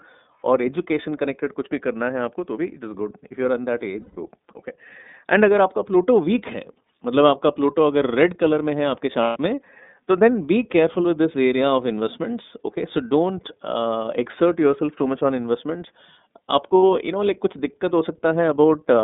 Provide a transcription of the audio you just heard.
और education connected कुछ भी करना है आपको तो भी it is good if you are in that age group okay and अगर आपका प्लूटो वीक है मतलब आपका प्लूटो अगर रेड कलर में है आपके चार्ट में तो then be careful with this area of investments okay so don't exert yourself too much on investments आपको यू नो लाइक कुछ दिक्कत हो सकता है अबाउट